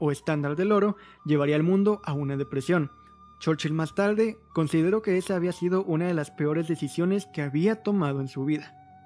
o estándar del oro llevaría al mundo a una depresión. Churchill más tarde consideró que esa había sido una de las peores decisiones que había tomado en su vida.